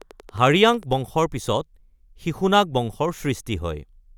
হাৰিয়াংক বংশৰ পিছত শিশুনাগ বংশৰ সৃষ্টি হয়।